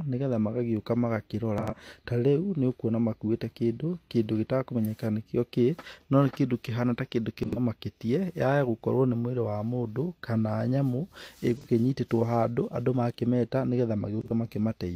nĩgetha magagĩũka magakĩrora. Tarĩu nĩũkuona makuite kĩndũ, kĩndũ gĩtekũmenyeka nĩkio kĩĩ, no nĩ kĩndũ kĩhana ta kĩndũ kĩmamakĩtie ,yaya gũkorwo nĩ mwĩrĩ wa mũndũ kana nyamũ ĩgũkĩnyitĩtwo handũ andũ makĩmeta nĩgetha magĩũke makĩmateithie.